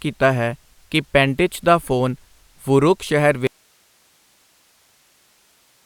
ਕੀਤਾ ਹੈ ਕਿ ਪੈਂਟਿਚ ਦਾ ਫੋਨ ਵੁਰੂਕ ਸ਼ਹਿਰ ਵਿੱਚ